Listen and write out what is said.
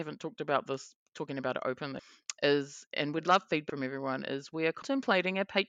haven't talked about this, talking about it openly, is, and we'd love feedback from everyone, is we are contemplating a